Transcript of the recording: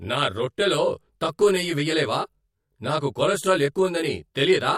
నా రొట్టెలో తక్కువ నెయ్యి వెయ్యలేవా? నాకు కొలెస్ట్రాల్ ఎక్కువ ఉందని తెలీదా?